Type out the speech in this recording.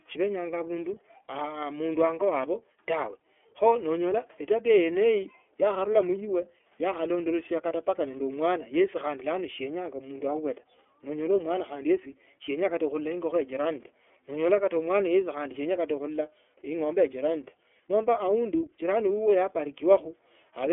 benyange mundu ango tawe khoa o onyola etabia yene tawe yakhanda muibe yakhatembelesia mbaka muli mwana shienya mundu awabwe taa noonyola mwana siyenya khulila makhwa ke jirani nomba aundi jirani awe yabarikiwako